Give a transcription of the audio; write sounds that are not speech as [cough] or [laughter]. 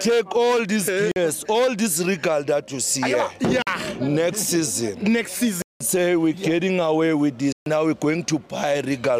take all these yes, [laughs] all this regal that you see here, yeah. next season. Next season. say we're getting away with this. Now we're going to buy regals